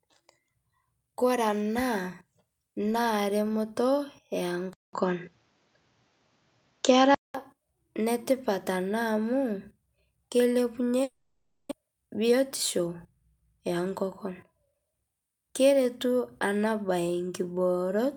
Kore ana naa remotoo enkokon kera netipat anaa amuu keilepunyee biotishoo enkokon, keretu ana bai nkiboorot